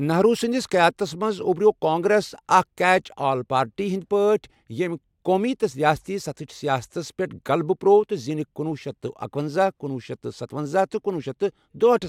نہرو سنٛز قیادتس منٛز اُبرٮ۪و کانگریس اکھ کیچ آل پارٹی ہنٛد پٲٹھۍ، یٔمۍ قومی تہٕ ریاستی سطحٕچ سیاستس پٮ۪ٹھ غَلبہٕ پرٛٲو تہٕ زینکھ کنۄہ شیتھ اکۄنزہَ، کنۄہ شیتھ ستۄنزہ تہٕ کنۄہ شیتھ دُہاٹھسَ